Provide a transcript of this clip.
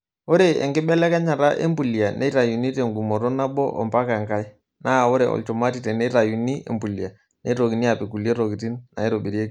Ore enkibelekenyata empulia, neitayuni tengumoto nabo ompaka enkae. Naa ore olchumati teneitayuni embulia neitokini apik kulie tokitin naitobirieki